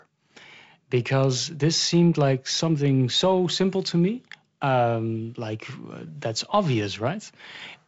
because this seemed like something so simple to me. Um, like uh, that's obvious, right?